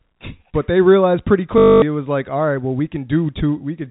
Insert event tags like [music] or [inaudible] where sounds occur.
[laughs] but they realized pretty quickly it was like, all right, well, we can do two we could